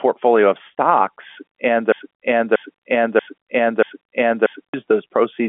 portfolio of stocks and their use those proceeds